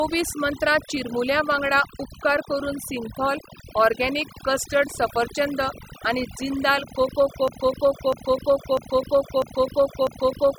चोवीस मंत्रा चिरमुल्यां वांगडा, उपकार करून सिंथॉल, ऑर्गेनिक कस्टर्ड सफरचंद आनी जिंदाल कोको